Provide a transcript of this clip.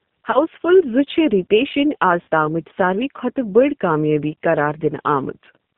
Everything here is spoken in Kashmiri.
ہاؤس فُل زٕ چھ رِتیشِن آز تامٕچ ساروِے کھۄتہٕ بٔڑ کامیٲبی قرار دِنہٕ آمٕژ۔